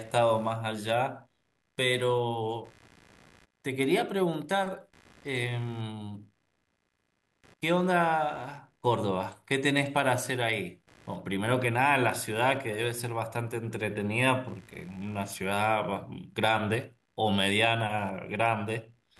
estado más allá, pero te quería preguntar, em, ¿Qué onda Córdoba? ¿Qué tenés para hacer ahí? Bueno, primero que nada, la ciudad que debe ser bastante entretenida porque es una ciudad ba- grande o mediana grande,